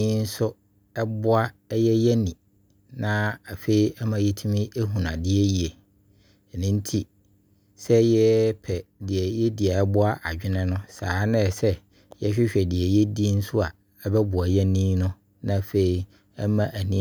yi nso boa y'ani. Na afei ɛma yɛhunu adeɛ yie. Ɛno nti, sɛ yɛpɛ deɛ yɛdi a ɛboa adwene no, saa na ɛsɛ sɛ yɛhwehwɛ deɛ yɛdi nso a ɛbɛboa y'ani no afei ɛmma ani